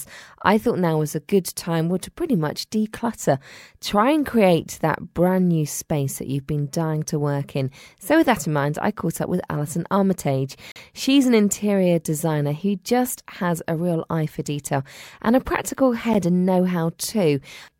I thought now was a good time well, to pretty much declutter. Try and create that brand new space that you've been dying to work in. So, with that in mind, I caught up with Alison Armitage. She's an interior designer who just has a real eye for detail and a practical head and know how too.